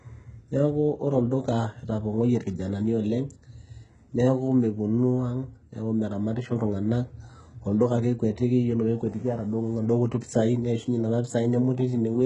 neeku ore olduka itapong'oyie irkijanani oleng neeku meponu ang neeku meramatisho iltung'anak olduka ake ekwetiki yiolo peekwetiki eeta inaduo kuti pisai neishunye nena pisai nemuti tinewueji